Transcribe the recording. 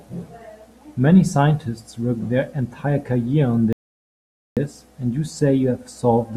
Many scientists work their entire careers on this, and you say you have solved